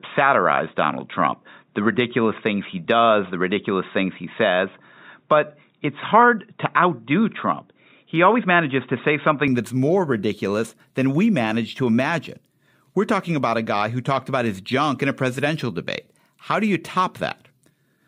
satirize Donald Trump, the ridiculous things he does, the ridiculous things he says, but it's hard to outdo Trump. He always manages to say something that's more ridiculous than we manage to imagine. We're talking about a guy who talked about his junk in a presidential debate. How do you top that?